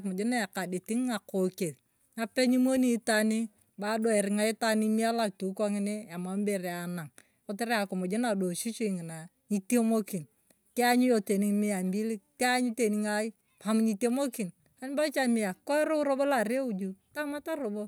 akimuj na ekadit ngakookesi nape nimoni itwaaru bado ennga itwaan imelaa tu kong'ini emama ibore anang' kotere akimuj na dochichi ng'inaa nitemokin kiany' iyong' teni mia mbili kiang' teni ng'aimam nitemokin anibocha mia kikooriu robo lo arai euji tomat robo